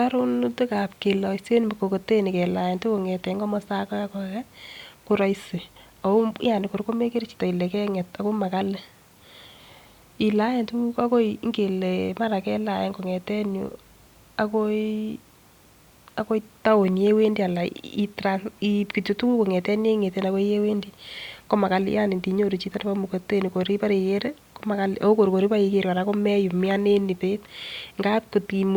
Kororonutikab keloisen mukokoteni kelaentukuki kongeten komosto age akoi age koroisi ako yani kor komekere chito Ile kenget ako makali ilaen tukuk akoi ngele mara kelaen kongeten yuu akoi akoi town yewendii alan itra in kityok tukuk kongeten yengeten akoi ulewendii kimakali yani ndinyoru chito nebo mukokoteni kor ibore ikere ko makali okor kibo iker Koraa kokeyumyan en ibet ngap kotimuch